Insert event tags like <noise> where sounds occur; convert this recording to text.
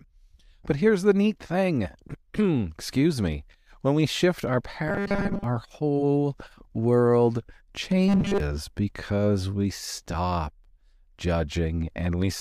But here's the neat thing <clears throat> excuse me. When we shift our paradigm, our whole world changes because we stop judging and we